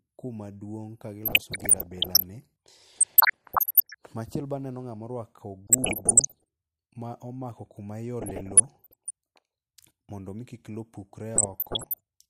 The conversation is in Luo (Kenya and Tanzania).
kuma duong' ka giloso gir abila ni. Machielo be aneno ng'ama orwako ogudu, ma omako kuma iole loo, mondo mi kik loo pukre oko.